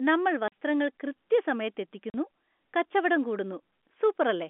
നമ്മൾ വസ്ത്രങ്ങൾ കൃത്യസമയത്ത് എത്തിക്കുന്നു, കച്ചവടം കൂടുന്നു, സൂപ്പറല്ലേ!